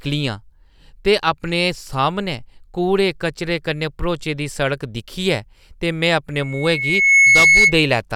निकली आं ते अपने सामनै कूड़े-कचरे कन्नै भरोची दी सड़क दिक्खियै ते मैं अपने मुहैं गी दब्बू देई लैता।